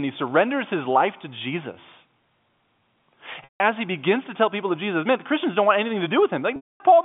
and he surrenders his life to Jesus. as he begins to tell people of Jesus, man, the Christians don't want anything to do with him. Like, Paul